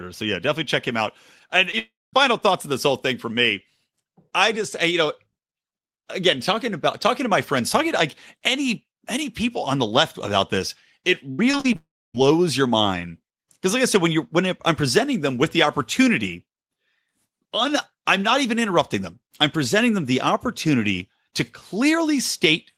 So yeah, definitely check him out. And you final thoughts of this whole thing for me. I just you know, again talking about talking to my friends, talking to like any any people on the left about this, it really blows your mind. Because like I said, when you're when I'm presenting them with the opportunity, un, I'm not even interrupting them. I'm presenting them the opportunity to clearly state